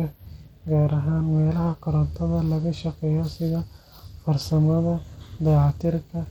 gaar ahaan meelaha korontada laga shaqeeyo sida farsamada, dayactirka